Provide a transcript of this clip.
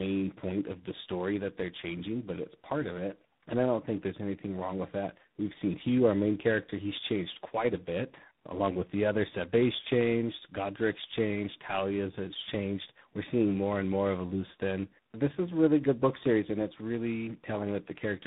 main point of the story that they're changing, but it's part of it. And I don't think there's anything wrong with that. We've seen Hugh, our main character, he's changed quite a bit. Along with the other, Sabae's changed, Godric's changed, Talia's has changed. We're seeing more and more of Alustin. This is a really good book series, and it's really telling that the characters